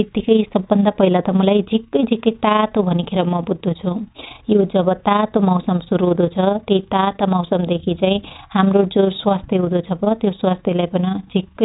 बित्तीकै सब भन्दा पहिला त मुलाई झिक्कै झिक्कै तातो भनिखेर म बद्दो छु । यो जब तातो मौसम सुरु हुदो छ त्यै ताता मौसम देखि चाइ हाम्रो जो स्वास्थ्य हुदो छ प त्यो स्वास्थ्यलाई पन झिक्कै